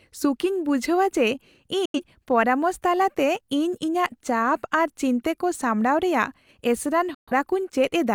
ᱥᱩᱠ ᱤᱧ ᱵᱩᱡᱷᱟᱹᱣᱟ ᱡᱮ ᱤᱧ ᱯᱚᱨᱟᱢᱚᱥ ᱛᱟᱞᱟᱛᱮ, ᱤᱧ ᱤᱧᱟᱹᱜ ᱪᱟᱯ ᱟᱨ ᱪᱤᱱᱛᱟᱹᱧ ᱠᱚ ᱥᱟᱢᱲᱟᱣ ᱨᱮᱭᱟᱜ ᱮᱥᱮᱨᱟᱱ ᱦᱚᱨᱟ ᱠᱚᱧ ᱪᱮᱫ ᱮᱫᱟ